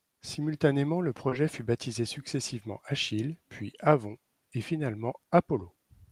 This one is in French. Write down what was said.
Simultanément le projet fut baptisé successivement Achilles, puis Avon, et finalement Apollo.